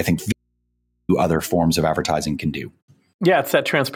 I think other forms of advertising can do. Yeah, it's that transparency